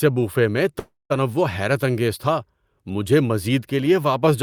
Buffet میں تنوع حیرت انگیز تھا! مجھے مزید کے لیے واپس